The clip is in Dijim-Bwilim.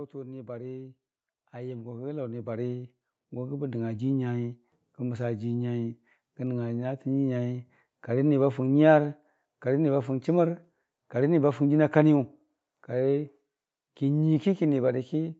daʊtə nibari ayəmgo kəgə laʊnibari wʊbəgə nəngnga jiinyai bən məsajiinyai gə nəngnga natə nyai karini ba fʊng nyiyar karini bafʊng chəmər kari nibafʊng jɨnakaniyʊ kari kin nyuiiki kən nibariki